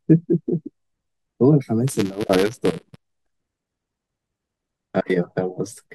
هو الحماس اللي هو يا اسطى ايوه فاهم قصدك